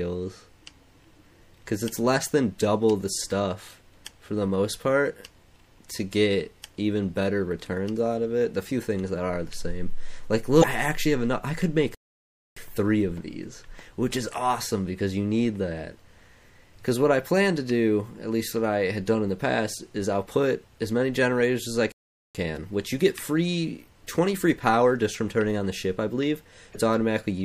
Because it's less than double the stuff, for the most part, to get even better returns out of it. The few things that are the same. Like, look, I actually have enough. I could make three of these, which is awesome because you need that. Because what I plan to do, at least what I had done in the past, is I'll put as many generators as I can, which you get free 20 free power just from turning on the ship, I believe, it's automatically